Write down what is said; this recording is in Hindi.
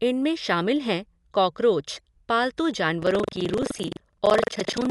इनमें शामिल हैं कॉकरोच, पालतू जानवरों की रूसी और छछूंदर